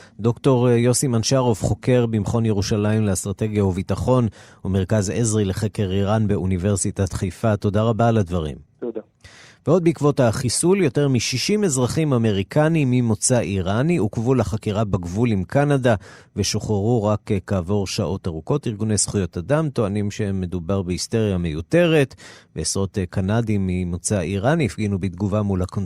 דוקטור אה, יוסי מנשרוף, חוקר במכון ירושלים לאסטרטגיה וביטחון, ומרכז עזרי לחקר איראן באוניברסיטת חיפה. תודה רבה על הדברים. תודה. ועוד בעקבות החיסול, יותר מ-60 אזרחים אמריקנים ממוצא איראני עוכבו לחקירה בגבול עם קנדה ושוחררו רק אה, כעבור שעות ארוכות. ארגוני זכויות אדם טוענים שמדובר בהיסטריה מיותרת, ועשרות אה, קנדים ממוצא איראני הפגינו בתגובה מול